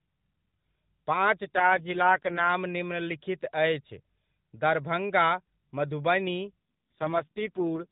पाँचटा जिलाक नाम निम्नलिखित अछि, दरभङ्गा, मधुबनी, समस्तीपुर,